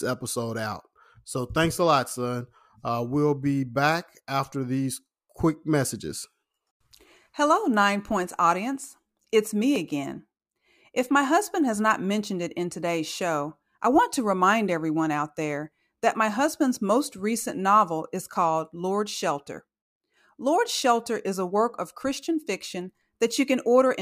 episode out. So thanks a lot, son. Uh, we'll be back after these quick messages. Hello, Nine Points audience. It's me again. If my husband has not mentioned it in today's show, I want to remind everyone out there that my husband's most recent novel is called Lord Shelter. Lord Shelter is a work of Christian fiction that you can order in